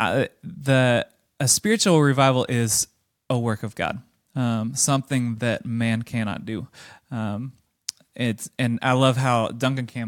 I, the a spiritual revival is a work of God, um, something that man cannot do. Um, it's and I love how Duncan Campbell,